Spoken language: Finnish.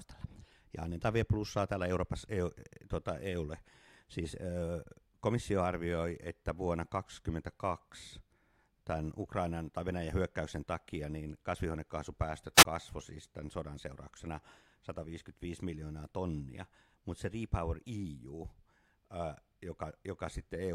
taustalla. Ja annetaan vielä plussaa täällä Euroopassa, EU, tuota, EUlle. Siis ö, komissio arvioi, että vuonna 2022 tämän Ukrainan tai Venäjän hyökkäyksen takia niin kasvihuonekaasupäästöt kasvoi siis tämän sodan seurauksena 155 miljoonaa tonnia, mutta se Repower EU, ää, joka, joka sitten EU